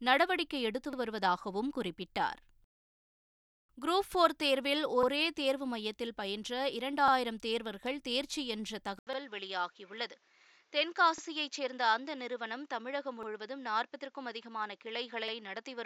நடவடிக்கை எடுத்து வருவதாகவும் குறிப்பிட்டார் குரூப் போர் தேர்வில் ஒரே தேர்வு மையத்தில் பயின்ற இரண்டாயிரம் தேர்வர்கள் தேர்ச்சி என்ற தகவல் வெளியாகியுள்ளது தென்காசியைச் சேர்ந்த அந்த நிறுவனம் தமிழகம் முழுவதும் நாற்பதற்கும் அதிகமான கிளைகளை நடத்தி வருவதாக